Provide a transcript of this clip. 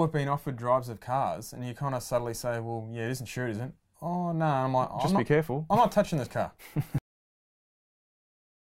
we've been offered drives of cars, and you kind of subtly say, well, yeah, it is isn't insured, isn't it? Oh, no. I'm like, Just I'm be not, careful. I'm not touching this car.